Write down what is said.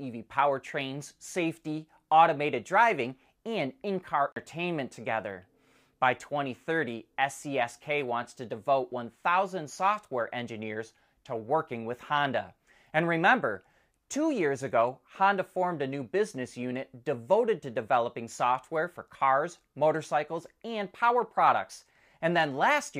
EV powertrains, safety, automated driving, and in car entertainment together. By 2030, SCSK wants to devote 1,000 software engineers to working with Honda. And remember, two years ago, Honda formed a new business unit devoted to developing software for cars, motorcycles, and power products. And then last